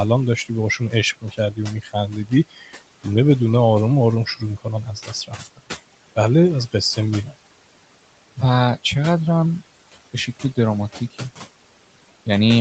الان داشتی باشون عشق میکردی و میخندیدی دونه به دونه آروم آروم شروع میکنن از دست رفتن بله از قصه میرن و چقدرم به شکل دراماتیکی یعنی